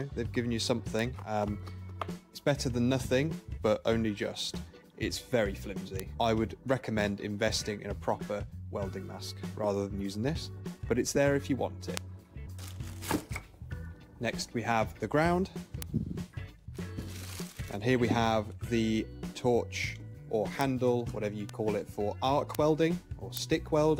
they've given you something. Um, it's better than nothing, but only just. It's very flimsy. I would recommend investing in a proper welding mask rather than using this, but it's there if you want it. Next we have the ground. And here we have the torch or handle, whatever you call it, for arc welding or stick welding.